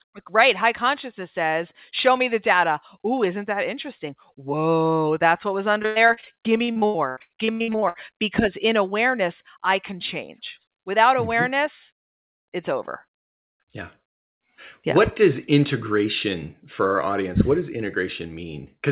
Right. High consciousness says, show me the data. Ooh, isn't that interesting? Whoa, that's what was under there. Give me more. Give me more. Because in awareness, I can change. Without mm-hmm. awareness, it's over. Yeah. yeah. What does integration for our audience? What does integration mean? Because